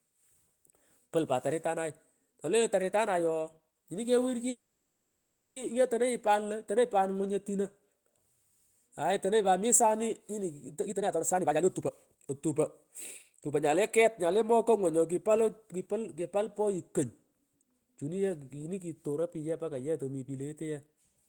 tounyi tartanay ooh tini ketano tini kewirech tanonyi pari ngwun lo otino nywun otino hay itononyimi